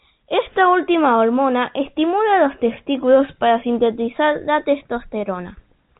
Esta última hormona estimula los testículos para sintetizar la testosterona.